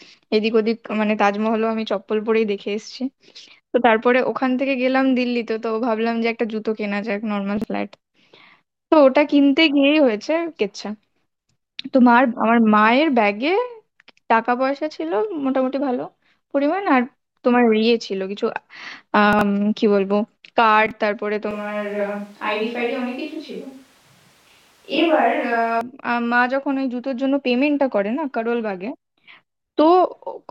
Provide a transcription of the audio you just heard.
এদিক ওদিক মানে তাজমহলও আমি চপ্পল পরেই দেখে এসেছি তো তারপরে ওখান থেকে গেলাম দিল্লিতে তো ভাবলাম যে একটা জুতো কেনা যাক নর্মাল ফ্ল্যাট তো ওটা কিনতে গিয়েই হয়েছে কেচ্ছা তোমার আমার মায়ের ব্যাগে টাকা পয়সা ছিল মোটামুটি ভালো পরিমাণ আর তোমার ইয়ে ছিল কিছু আম, কি বলবো কার্ড তারপরে তোমার আইডি ফাইডি অনেক কিছু ছিল এবার আহ, আহ, মা যখন ওই জুতোর জন্য পেমেন্টটা করে না কারোল বাগে তো